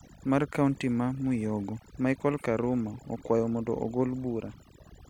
mar kaonti ma Mwiyogo micheal karuma okwayo mondo ogol bura